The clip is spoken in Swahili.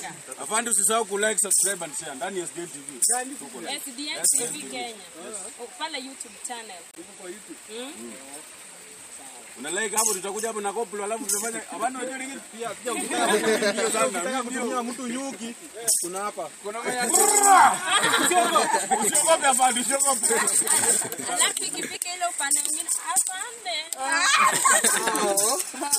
Afande, usisahau ku like, subscribe and share ndani ya SDN TV. SDN TV Kenya. Pale YouTube channel. Uko kwa YouTube? Hmm? Una like hapo, tutakuja hapo na koplo, alafu tutafanya abana. Unajua ningine pia pia ukitaka sana, kutumia mtu nyuki. Kuna hapa, kuna moja. Usiogope, usiogope afande, usiogope. Alafu lo panang min asam deh. Oh.